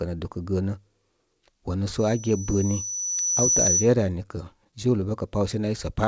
nə dúkə gəə nə wanu so aa ge bəni awtə ar ryə rə ani kə jiwlə bə kə pawshe nay sə pá.